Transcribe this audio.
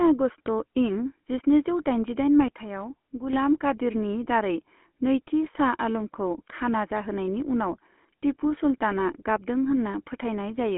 आगस्त' इं जिस्निजौ दाइनजिदाइन माइथायाव गुलाम कादिरनि दारै नैथि शाह आलमखौ खाना जाहोनायनि उनाव, तिपु सुल्तानआ गाबदों होन्ना फोथायनाय जायो।